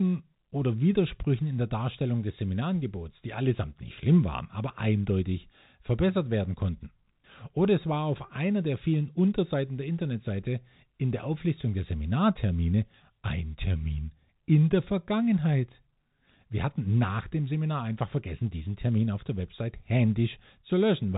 oder Widersprüchen in der Darstellung des Seminarangebots, die allesamt nicht schlimm waren, aber eindeutig verbessert werden konnten. Oder es war auf einer der vielen Unterseiten der Internetseite in der Auflistung der Seminartermine ein Termin in der Vergangenheit. Wir hatten nach dem Seminar einfach vergessen, diesen Termin auf der Website händisch zu löschen,